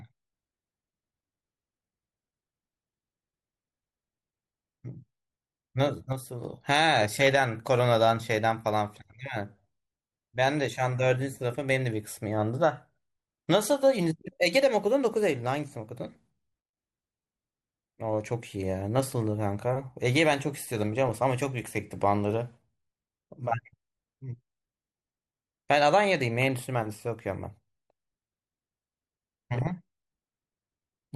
na- nasıl? Ha, şeyden, koronadan, şeyden falan filan değil mi? Ben de şu an dördüncü sınıfım. Benim de bir kısmı yandı da. Nasıldı? Üniversite- Ege'de mi okudun? dokuz Eylül'de hangisini okudun? Oo, çok iyi ya. Nasıldı kanka? Ege'yi ben çok istiyordum biliyor musun? Ama çok yüksekti bandları. Ben, ben Alanya'dayım. Endüstri mühendisliği okuyorum ben. Hı hı.